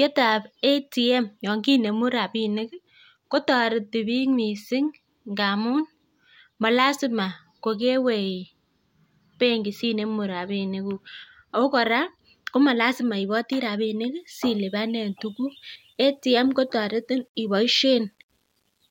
ab ATM yon kinemu rabishek kotoreti biik mising ngamun molazima kokewe benki sinemu rabinikuk ago kora komalzima iiboti rabinik silipanen tuguk. ATM kotoretin iboishen